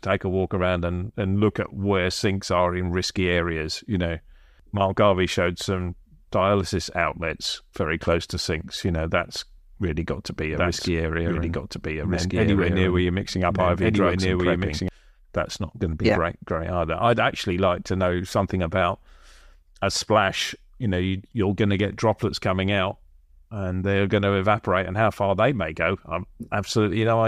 take a walk around and, and look at where sinks are in risky areas. You know, Mark Garvey showed some dialysis outlets very close to sinks. You know, that's really got to be a risky area, and you know, anywhere near where you're mixing up IV drugs and prepping, that's not going to be yeah. great, great either. I'd actually like to know something about a splash. You know, you, you're going to get droplets coming out and they're going to evaporate. And how far they may go, I've absolutely no